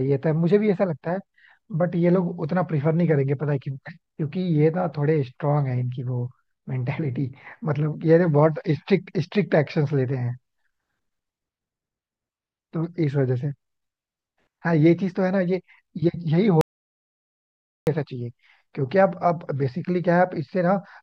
ये तो है, मुझे भी ऐसा लगता है बट ये लोग उतना प्रीफर नहीं करेंगे पता है क्यों क्योंकि ये ना थोड़े स्ट्रांग है इनकी वो मेंटेलिटी मतलब ये ना बहुत स्ट्रिक्ट स्ट्रिक्ट एक्शंस लेते हैं तो इस वजह से हाँ ये चीज तो है ना ये ये यही होना ऐसा चाहिए क्योंकि आप आप बेसिकली क्या है आप इससे ना